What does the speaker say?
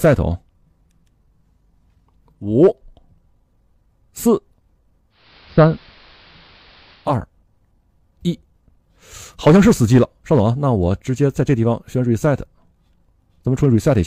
reset。五、四、三、二、一，好像是死机了。稍等啊，那我直接在这地方选 reset。咱们出来 reset 一